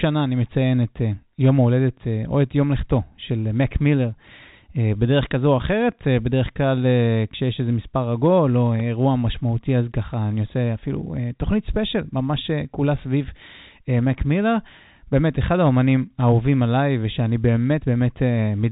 שנה אני מציין את יום ההולדת, או את יום לכתו של מק מילר. אה, בדרך כזו או אחרת, אה, בדרך כלל אה, כשיש איזה מספר עגול או לא, אירוע משמעותי, אז ככה אני עושה אפילו תוכנית ספיישל, ממש כולה סביב מק מילר. באמת, אחד האומנים האהובים עליי ושאני באמת באמת